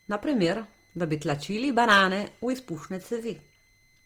Na primer, da bi tlačili banane v izpušne cevi.